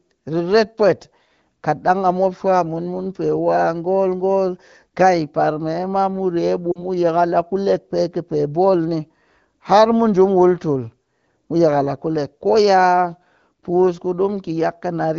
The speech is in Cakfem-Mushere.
riret pwet, kat ɗang a mop shwa mun mun waa a ngol ngol kai parme ma mu rye mun pe yakal ku leg pee kɨ ball ni har mu nji mu wul tul mu yakal ku leg koya puus ku ɗi mu ki yak kinari